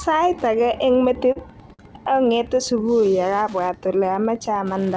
Sait age eng metit onge'te subui akabwat ole omoche amanda.